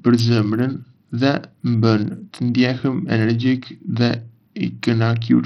për zemrën dhe më bën të ndjehem energjik dhe i kënaqur